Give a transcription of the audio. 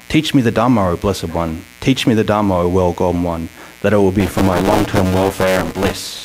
Teach me the Dhamma, O Blessed One. Teach me the Dhamma, O Well Gone One, that it will be for my long term welfare and bliss.